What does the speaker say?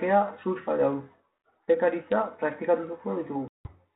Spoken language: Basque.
xakea, surfa eta urpekaritza praktikatuko ditugu.